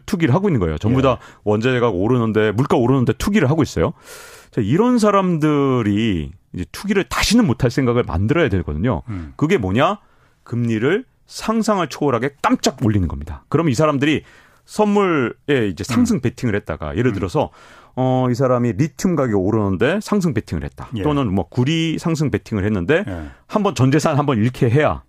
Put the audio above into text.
투기를 하고 있는 거예요. 전부 다 예. 원자재가 오르는데 물가 오르는데 투기를 하고 있어요. 자, 이런 사람들이 이제 투기를 다시는 못할 생각을 만들어야 되거든요. 음. 그게 뭐냐? 금리를 상상을 초월하게 깜짝 올리는 겁니다. 그럼 이 사람들이 선물에 이제 음. 상승 베팅을 했다가 예를 음. 들어서 어, 이 사람이 리튬 가격 오르는데 상승 베팅을 했다. 예. 또는 뭐 구리 상승 베팅을 했는데 예. 한번 전 재산 한 번 잃게 해야